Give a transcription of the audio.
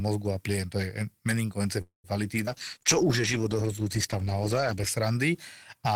mozgu a plien, to je meningoencefalitída, čo už je život stav naozaj a bez srandy